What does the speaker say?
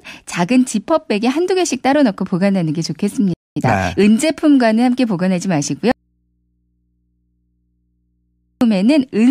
작은 지퍼백에 한두 개씩 따로 넣고 보관하는 게 좋겠습니다. 네. 은제품과는 함께 보관하지 마시고요. 제품에는